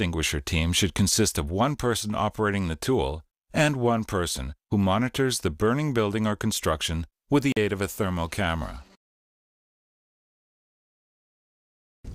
extinguisher team should consist of one person operating the tool and one person who monitors the burning building or construction with the aid of a thermal camera.